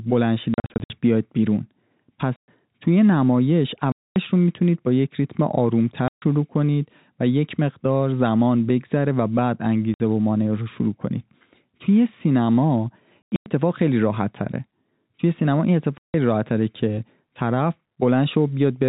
بلنشید وسطش بیاید بیرون پس توی نمایش اولش رو میتونید با یک ریتم آرومتر شروع کنید و یک مقدار زمان بگذره و بعد انگیزه و مانع رو شروع کنید توی سینما این اتفاق خیلی راحت تره توی سینما این اتفاق خیلی راحت تره که طرف بلند شو بیاد بره